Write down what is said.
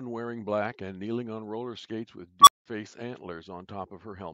wearing black and kneeling on rollerskates with face antlers on top of her helmet.